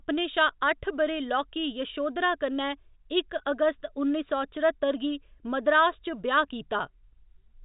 अपने शा अट्ठ ब'रे लौह्‌‌‌की यशोधरा कन्नै इक अगस्त उन्नी सौ चरत्तर गी मद्रास च ब्याह्‌‌ कीता।